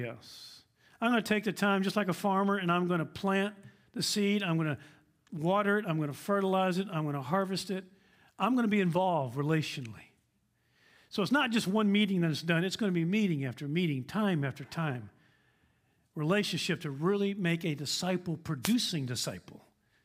else. I'm going to take the time, just like a farmer, and I'm going to plant the seed. I'm going to water it, I'm going to fertilize it, I'm going to harvest it. I'm going to be involved relationally. So it's not just one meeting that is done, it's going to be meeting after meeting, time after time. Relationship to really make a disciple producing disciple,